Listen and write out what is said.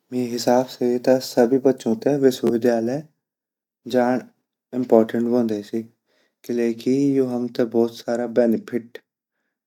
मेरा हिसाब से ता सभी बच्चू ते विश्वविद्यालय जांड इम्पोर्टेन्ट वोन्दु ची किलयेकी यु हमते भोत सारा बेनिफिट